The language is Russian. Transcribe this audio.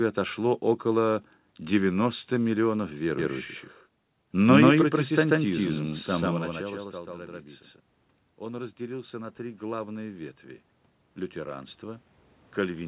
отошло около 90 миллионов верующих. Но и протестантизм с самого начала стал дробиться. Он разделился на три главные ветви – лютеранство, кальвинизм